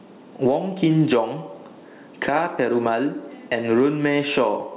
Wong Kin Jong Ka Perumal and Runme Shaw